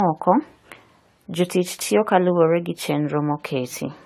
moko, jotich tiyo kaluwore gi chenro moketi